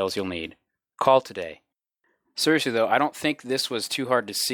you'll need. Call today. Seriously, though, I don't think this was too hard to